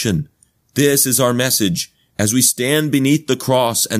This is our message as we stand beneath the cross and